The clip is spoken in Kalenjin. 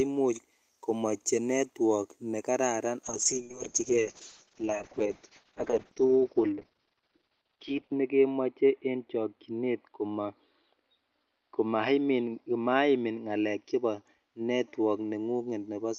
koimuch komoche network negararan asinyorchigee lakweet agetugul kiit negemoche en chokyineet komaimin ngaleek ab network neng'ung'et nebo